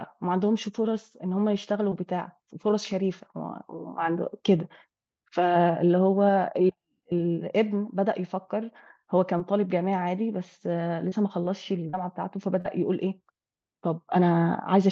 بقى وما عندهمش فرص ان هم يشتغلوا بتاع فرص شريفه هو- هو عنده كده فاللي هو ال- الابن بدأ يفكر هو كان طالب جامعي عادي بس آه، لسه ما خلصش الجامعه بتاعته فبدأ يقول ايه طب انا عايزه